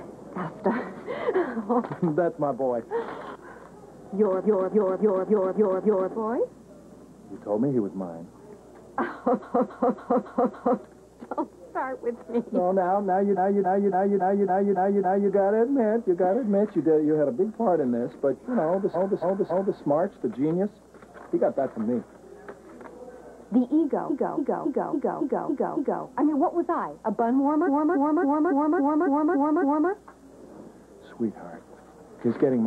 Asta. That's my boy. Your boy? You told me he was mine. Oh, don't start with me. No, now, now you gotta admit, you gotta admit you did, you had a big part in this, but, you know, the smarts, the genius, he got that from me. The ego. I mean, what was I? A bun warmer? Sweetheart, his getting